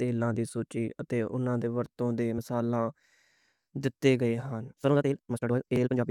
تیلّاں the list تے انہاں دے ورتوں دیاں مثالاں دِتّے گے نیں، جیویں سرسوں دا تیل، اولِو آئل۔ ایہ تیل پنجابی